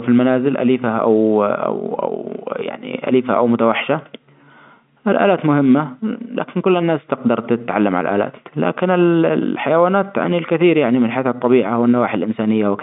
المنازل أليفة أو أو أو يعني أليفه أو متوحشة. الآلات مهمة لكن كل الناس تجدر تتعلم علي الآلات لكن ال-الحيوانات تعني الكثير يعني من حياتها الطبيعة والنواحي الإنسانية وكذا.